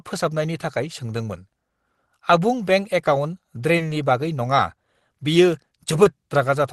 फोसाबनायनि थाखाय सोंदोंमोन, आबुं बेंक एकाउन्ट ड्रेननि बागै नङा! बेयो जोबोद रागा